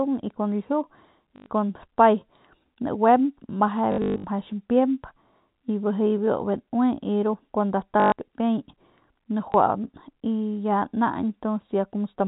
kun lju con dapay naguemp meje biu ximpiemp y bijiy biu naue y kun nda tas kapiey najuaaun y ya naañ ntuns ya como